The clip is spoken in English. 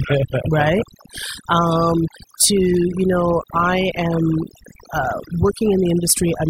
yeah. right? Um, to, you know, I am uh, working in the industry, I'm